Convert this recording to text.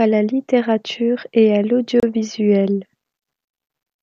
à la littérature et à l'audiovisuel.